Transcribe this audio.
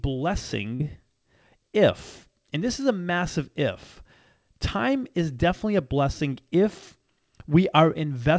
blessing if, and this is a massive if, time is definitely a blessing if we are investing